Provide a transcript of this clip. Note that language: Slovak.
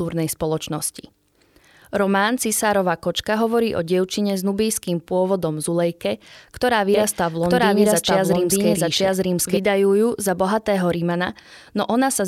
spoločnosti. Román Cisárova kočka hovorí o dievčine s nubijským pôvodom Zulejke, ktorá vyrastá v Londýne za čias Rímskej ríše. Vydajú ju za bohatého Rímana, no ona sa